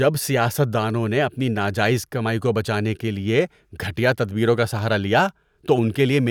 سیاست دانوں نے اپنی ناجائز کمائی کو بچانے کے لیے گھٹیا تدبیروں کا سہارا لیا تو ان کے لیے